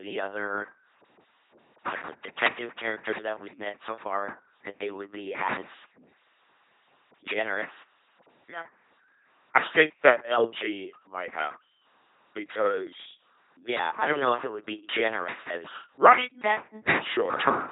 the other, I don't know, detective characters that we've met so far, that they would be as generous? No. I think that LG might have because yeah, I don't know if it would be generous as right that that sure. term,